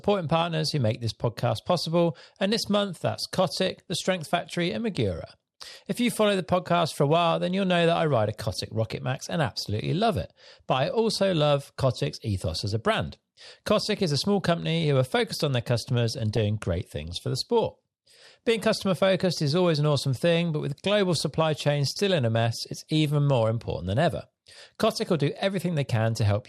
supporting partners who make this podcast possible, and this month that's Cotic, The Strength Factory, and Magura. If you follow the podcast for a while, then you'll know that I ride a Cotic Rocket Max and absolutely love it. But I also love Cotic's ethos as a brand. Cotic is a small company who are focused on their customers and doing great things for the sport. Being customer focused is always an awesome thing, but with global supply chains still in a mess, it's even more important than ever. Cotic will do everything they can to help